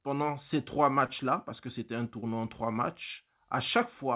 pendant ces trois matchs-là, parce que c'était un tournoi en trois matchs, à chaque fois,